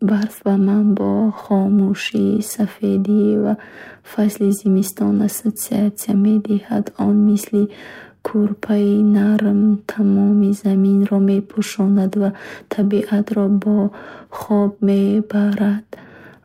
Барф ба ман бо хомӯшӣ, сафедӣ ва фасли зимистон ассоатсия мешавад. Он мисли кӯрпаи нарм тамоми заминро мепӯшонад ва табиатро ба хоб мебарад.